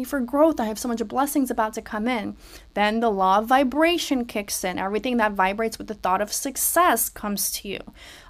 for growth. I have so much blessings about to come in. Then the law of vibration kicks in. Everything that vibrates with the thought of success comes to you.